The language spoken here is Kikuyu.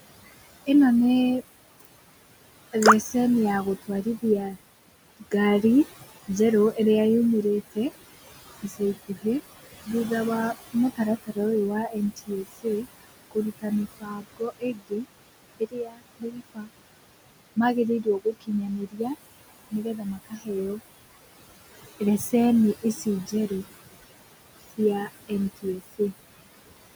ĩno nĩ receni ya gũtwarithia ngari, njerũ ĩrĩa yũmĩrĩte ica ikuhĩ thutha wa mũtaratara ũyũ wa NTSA kũruta mĩbango ĩngĩ ĩrĩa ndereba mabatiĩ gũkinyanĩria nĩgetha makaheo receni ici njerũ cia NTSA.